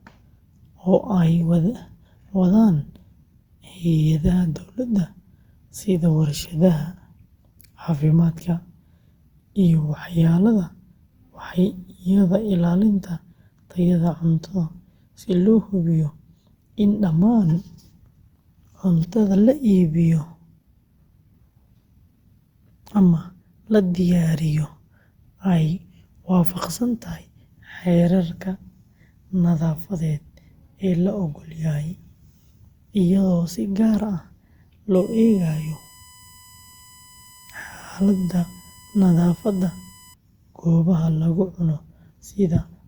oo ay wadaan hay’adaha dowladda sida wasaaradda caafimaadka iyo waaxyada ilaalinta tayada cuntada si loo hubiyo in dhammaan cuntada la iibiyo ama la diyaariyo ay waafaqsan tahay heerarka nadaafadeed ee la oggol yahay, iyadoo si gaar ah loo eegayo xaaladda nadaafadda goobaha lagu cuno sida